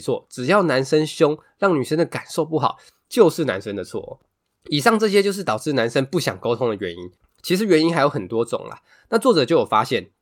错，只要男生凶，让女生的感受不好，就是男生的错。以上这些就是导致男生不想沟通的原因。其实原因还有很多种啦。那作者就有发现，